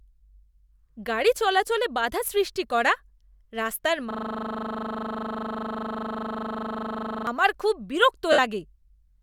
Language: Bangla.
গাড়ি চলাচলে বাধা সৃষ্টি করা, রাস্তার আমার খুব বিরক্ত লাগে।